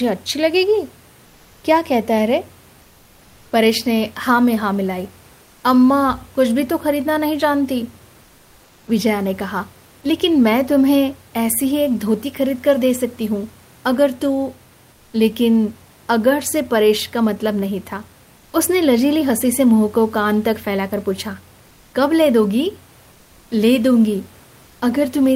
अच्छी लगेगी क्या कहता है रे परेश ने हाँ में हाँ मिलाई अम्मा कुछ भी तो खरीदना नहीं जानती विजया ने कहा लेकिन मैं तुम्हें ऐसी ही एक धोती खरीद कर दे सकती हूँ अगर तू लेकिन अगर से परेश का मतलब नहीं था उसने लजीली हंसी से मुंह को कान तक फैलाकर पूछा कब ले दोगी ले दूंगी अगर तू